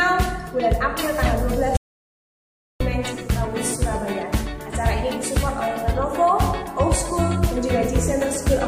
bulan April tanggal 12 di